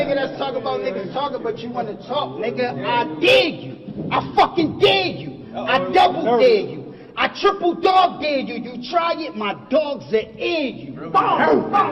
nigga that's talking about niggas talking, but you want to talk, nigga. I dig you. I fucking dig you. I double dig you. I triple dog dare you. You try it, my dogs are in you. Boom, boom, boom,